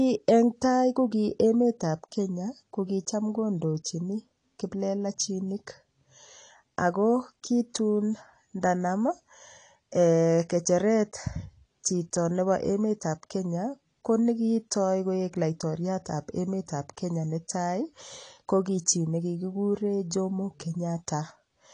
eng' tai ko ki emetab Kenya ko kicham kondochini kiplelachinik ako kitun ndanam kecheret chito nebo emetab Kenya ko nekitoi koek laitoriatab emetab Kenya netai ko ki chi nekikure Jomo Kenyatta